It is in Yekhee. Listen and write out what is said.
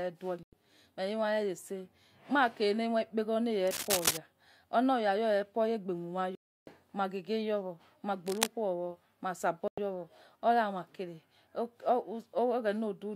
reg duci mo mie mare itse, ma kuri elemoi ekpegho le help oya oloya kha help me ougbe khumayo aigbe khuma yowo ma gbo khu yowo mosia bo yowo ora ma kere oghena odudu